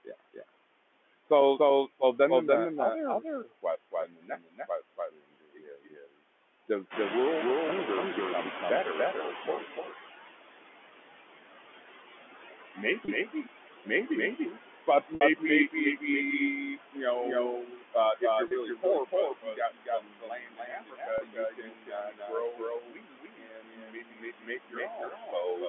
Yeah. So, so then, then the other question, the next question is, does world hunger become better or worse? Maybe Maybe, but maybe, maybe, you know, uh, if you're really poor, but you got some land in Africa, you can uh, grow wheat and maybe make your own. So,